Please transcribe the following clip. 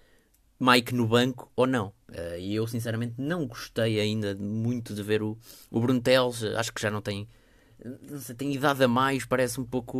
Mike no banco ou não. Eh, e eu, sinceramente, não gostei ainda muito de ver o, o Bruno Teles. Acho que já não tem. Não sei, tem idade a mais, parece um pouco.